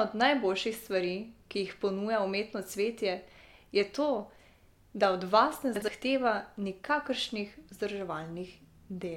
od najboljših stvari, ki jih ponuja umetno cvetje, je to, da od vas ne zahteva nikakršnih vzdrževalnih